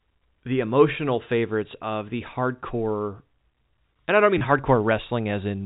the emotional favorites of the hardcore and I don't mean hardcore wrestling as in